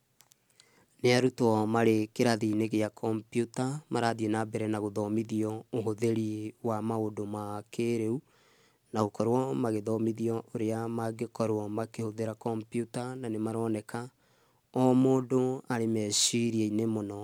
Nĩ arutwo marĩ kĩrathi-inĩ gĩa kompyuta marathiĩ na mbere na gũthomithio ũhũthĩri wa maũndũ ma kĩrĩu na gũkorwo magĩthomithio ũrĩa mangĩkorwo makĩhũthĩra kompyuta na nĩ maroneka, o mũndũ arĩ mecirĩainĩ mũno